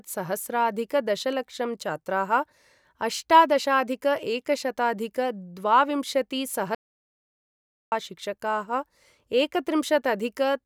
चत्वारिंशत्सहस्राधिक दशलक्षं छात्राः, अष्टादशाधिक एकशताधिक द्वाविंशतिसहस्रं शिक्षकाः, एकत्रिंशदधिक